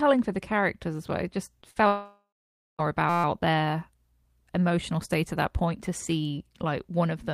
telling for the characters as well. It just felt more about their emotional state at that point to see like one of